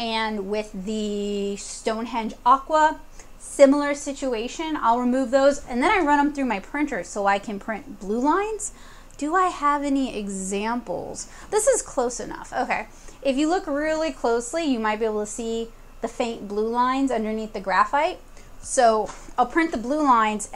And with the Stonehenge Aqua, similar situation, I'll remove those and then I run them through my printer so I can print blue lines. Do I have any examples? This is close enough. Okay. If you look really closely, you might be able to see the faint blue lines underneath the graphite. So I'll print the blue lines